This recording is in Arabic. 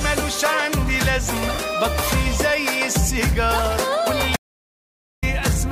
ملوش عندي لازمة بطفي زي السيجارة واللي لي ازمة